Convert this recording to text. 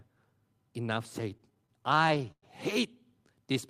enough said. I hate this